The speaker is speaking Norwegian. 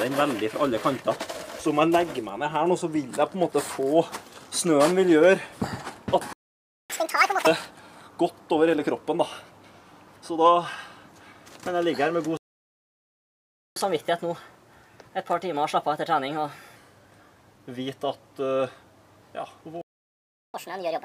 den veldig fra alle kanter. Så om jeg legger meg ned her nå, så vil jeg på en måte få Snøen vil gjøre at den tar på en måte godt over hele kroppen, da. Så da Men jeg ligger her med god samvittighet nå et par timer og slapper av etter trening og vite at eh, ja, vårsnøen gjør